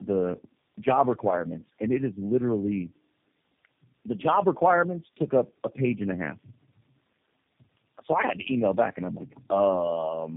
the job requirements, and it is literally the job requirements took up a page and a half. So I had to email back, and I'm like, um,